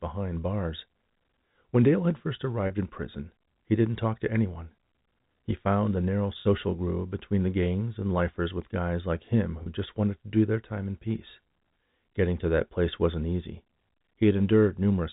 behind bars. When Dale had first arrived in prison, he didn't talk to anyone. He found the narrow social groove between the gangs and lifers with guys like him who just wanted to do their time in peace. Getting to that place wasn't easy. He had endured numerous